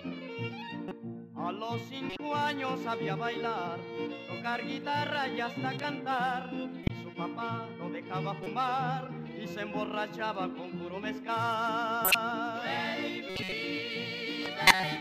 A los cinco años sabía bailar, tocar guitarra y hasta cantar papá no dejaba fumar y se emborrachaba con puro mezcal. Baby, baby